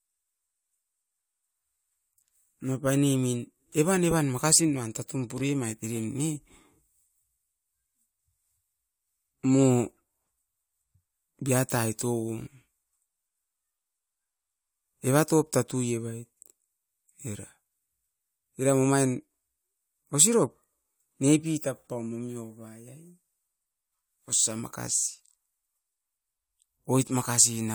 tatun purane mait no biatai tovom. Eram omain osi rop nepitap paum ai, osa makasi, oit makasi